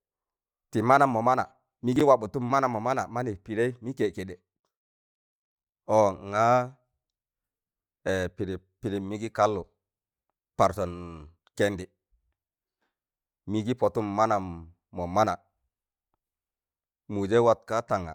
tị manam mọ mama mịgị wabụttụn mana mọ mana mịnị pịdẹị mị kẹ-kẹdẹ. ọọ ngaa pịdị- pịdịm mị gị kallụ partọn kẹndị mịgị pọtụn manam mọ mana mụụjẹ wat ka tanga